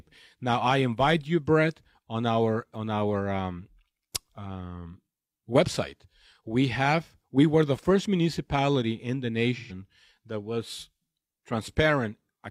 Now I invite you Brett on our on our um, um website we have we were the first municipality in the nation that was transparent,